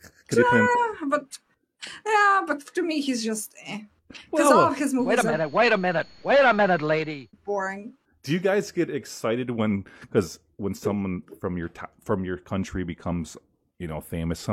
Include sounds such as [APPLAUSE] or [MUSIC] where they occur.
yeah, but yeah, but to me he's just eh. Because [LAUGHS] all of his movies. Wait a minute. Are... Wait a minute. Wait a minute, lady. Boring. Do you guys get excited when because when someone from your t- from your country becomes you know famous